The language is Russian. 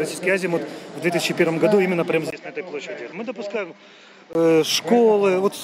российские азимуты Азимут в 2001 году именно прямо здесь, на этой площади. Мы допускаем Э, школы. Вот